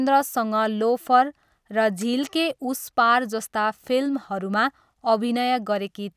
धर्मेन्द्रसँग Loafer र झिल के उस पार जस्ता फिल्महरूमा अभिनय गरेकी